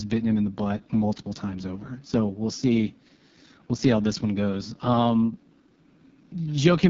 bitten him in the butt multiple times over. So we'll see. We'll see how this one goes. Um, Joakim